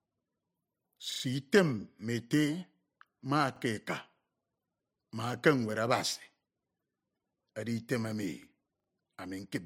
Sek item mme ete ma eke eka ma eke nwed Abasi edi item emi ami nkipde